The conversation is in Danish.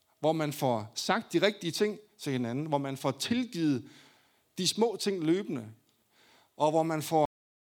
hvor man får sagt de rigtige ting til hinanden, hvor man får tilgivet de små ting løbende, og hvor man får